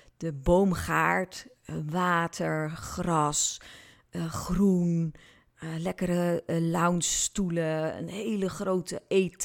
de, boomgaard, water, gras, groen. Eh, lekkere eh, lounge stoelen, een hele grote